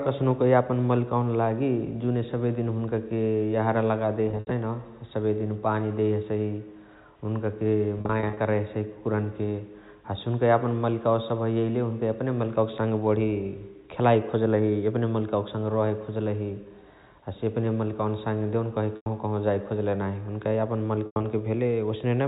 कस्नुक यापन मलिकावनी लागी जुन सबेदिन हुनुकके यहाँरा लगादेइ हसइन, सबेदिन पानी देइ हसइ हुन्काके माया करइ हसइ कुकुरहनके । हसे हुनुका यापन मलिकावा सबह एइले हुनुका एपने मलिकावनी साङे बण्ही खेलए खोजलहि, एपने मलिकावक साङे रहे खोजलही । हसे एपने मलिकावक साङे कहवा कहवा जाए खोजलही नाही । हुनुका यापन मलिकावनके भेले ओसनेनै